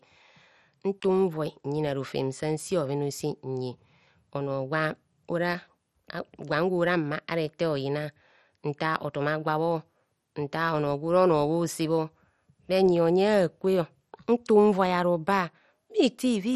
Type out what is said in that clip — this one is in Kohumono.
nta unvoi nsi bhoven aosi nyi onor gwa ora gwan gwora mma ara ete hoyina. ntar otum agwa bho. ntar onor gwora onor bhosebho bheyi hoye akwe ntar unvoiara mba bha ito